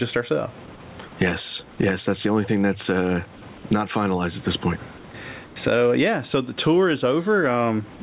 just ourselves. Yes, yes, that's the only thing that's uh, not finalized at this point. So yeah, so the tour is over. Um,